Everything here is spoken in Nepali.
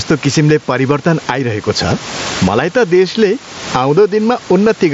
जस्तो किसिमले परिवर्तन आइरहेको छ, मलाई त देशले आउँदो दिनमा उन्नति